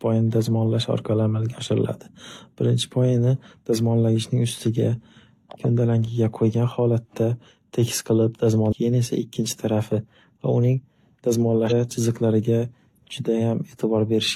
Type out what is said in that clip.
poyini dazmonlash orqali amalga oshiriladi, birinchi poyani dazmonlagichni ustiga ko'ndalangiga qo'ygan holatda tekis qilib dazmollanadi. Keyin esa ikkinchi tarafi va uning tazmollashda chiziqlariga judayam e'tibor berish